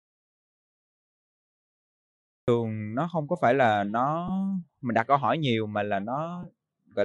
đường nó không có phải là nó mình đặt câu hỏi nhiều mà là nó gọi